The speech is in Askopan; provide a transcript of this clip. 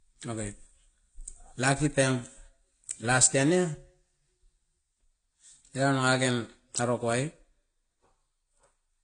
Avait, laki taim last yia nia era nangaken aroko ai,